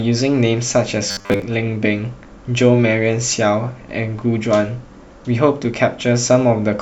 using names such as Kwek Leng Beng Jo Marion Seow and Gu Juan we hope to capture some of the